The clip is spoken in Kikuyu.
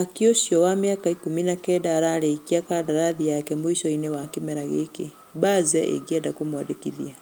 ũcio wa mĩaka ikũmi na kenda ararĩkia kandarathi yake mũicoinĩ wa kĩmera giki, Baze ĩngienda kũmũandĩkithia.